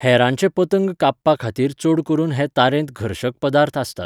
हेरांचे पतंग कापपाखातीर चड करून हे तारेंत घर्शक पदार्थ आसतात.